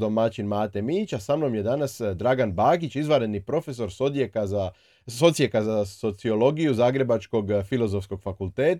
domaćin Mate Mić, a sa mnom je danas e, Dragan Bagić, izvanredni profesor Sodijeka za, Socijeka za sociologiju Zagrebačkog e, filozofskog fakulteta.